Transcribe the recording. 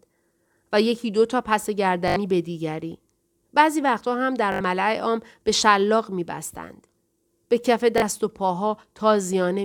و یکی دو تا پس گردنی به دیگری. بعضی وقتها هم در ملع عام به شلاق می بستند. به کف دست و پاها تازیانه